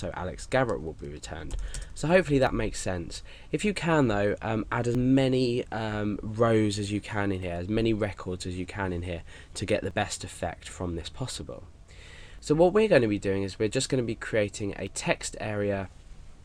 so Alex Garrett will be returned. So hopefully that makes sense. If you can though, um, add as many um, rows as you can in here, as many records as you can in here to get the best effect from this possible. So what we're going to be doing is we're just going to be creating a text area